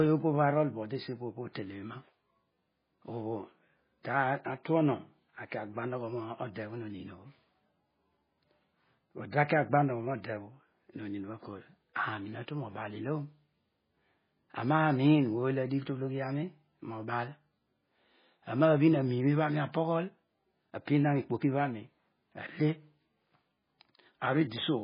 popbho arol bo tesiopobh po oteleloa tatwoluro akiagba otebho ho hiri obho oditaki agba arogho roodebho no him obho akorl aaro ha tuooo bal iloam aroaroii ooy olo adigh tologhian, nobal, aroa biin aroiin ibhatani apoghol abma rokpoki ibhani ale aarobho idishobho